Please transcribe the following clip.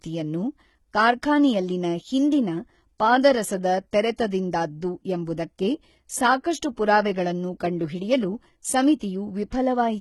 ಸ್ಥಿತಿಯನ್ನು ಕಾರ್ಖಾನೆಯಲ್ಲಿನ ಹಿಂದಿನ ಪಾದರಸದ ತೆರೆತದಿಂದಾದ್ದು ಎಂಬುದಕ್ಕೆ ಸಾಕಷ್ಟು ಪುರಾವೆಗಳನ್ನು ಕಂಡುಹಿಡಿಯಲು ಸಮಿತಿಯು ವಿಫಲವಾಯಿತು.